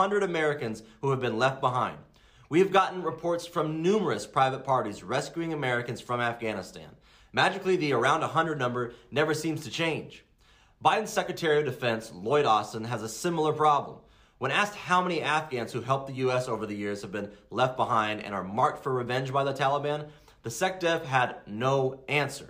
Americans who have been left behind. We have gotten reports from numerous private parties rescuing Americans from Afghanistan. Magically, the around 100 number never seems to change. Biden's Secretary of Defense, Lloyd Austin, has a similar problem. When asked how many Afghans who helped the U.S. over the years have been left behind and are marked for revenge by the Taliban, the SecDef had no answer.